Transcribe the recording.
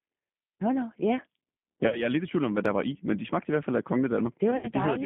Nå, no, nå, no, ja. Jeg, lidt i tvivl om, hvad der var i, men de smagte i hvert fald af Konge af Danmark. Det var og det, det dejligt.